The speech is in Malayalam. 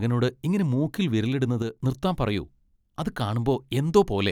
മകനോട് ഇങ്ങനെ മൂക്കിൽ വിരലിടുന്നത് നിർത്താൻ പറയൂ. അത് കാണുമ്പോ എന്തോ പോലെ.